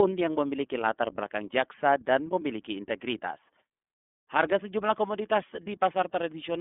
yang memiliki latar belakang jaksa dan memiliki integritas. Harga sejumlah komoditas di pasar tradisional